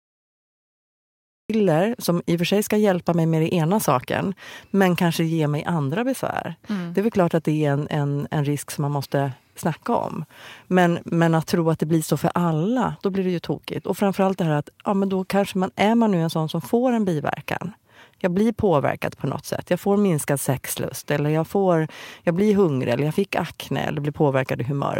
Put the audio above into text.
medicin piller som i och för sig ska hjälpa mig med det ena saken men kanske ge mig andra besvär. Mm. Det är väl klart att det är en, en, en risk som man måste snacka om. Men, men att tro att det blir så för alla, då blir det ju tokigt. Och framförallt det här att ja, men då kanske man, är man nu en sån som får en biverkan jag blir påverkad på något sätt. Jag får minskad sexlust, eller jag, får, jag blir hungrig, eller jag fick akne eller blir påverkad i humöret.